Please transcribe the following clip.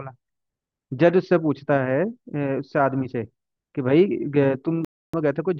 बोला जज उससे पूछता है अ, उससे आदमी से कि भाई ग- तुम में गए थे कोई